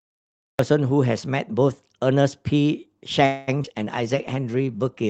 person who has met both Ernest P Shanks and Isaac Henry Burkill